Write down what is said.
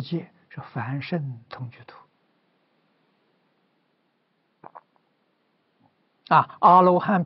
界。是凡圣同居土，啊，阿罗汉